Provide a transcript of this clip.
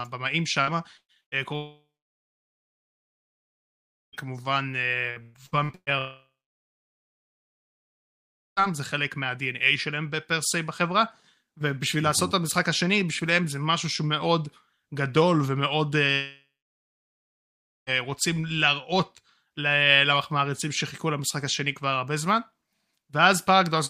מהבמאים שם, אה, קוראים כמובן ומפייר אצלם, זה חלק מה-DNA שלהם בפר סי בחברה, ובשביל נכון. לעשות את המשחק השני, בשבילם זה משהו שהוא מאוד גדול ומאוד רוצים להראות למעריצים שחיכו למשחק השני כבר הרבה זמן. ואז פרגדוס